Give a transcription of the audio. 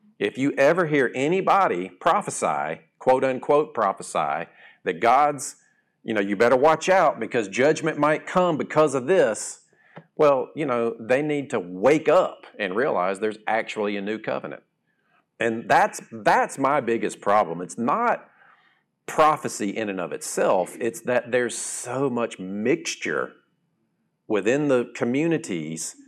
If you ever hear anybody prophesy, quote unquote prophesy, that God's, you know, you better watch out because judgment might come because of this, well, you know, they need to wake up and realize there's actually a new covenant. And that's that's my biggest problem. It's not prophecy in and of itself, it's that there's so much mixture within the communities